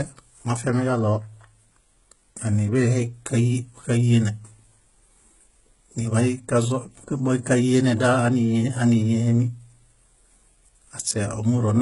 moafiamiġaɭo ániḃeheka káyene, niḃay kazo káyenedal ániye ániyẽhemi. Aśe ómuro